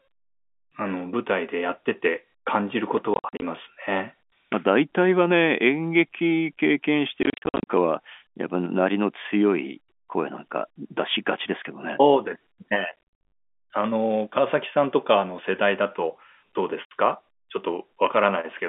あの、舞台でやってて、感じることはありますね。まあ、大体はね、演劇経験してる人なんかは、やっぱなりの強い声なんか出しがちですけどね。そうですね。あの、川崎さんとかの世代だとどうですかちょっとわからないですけど、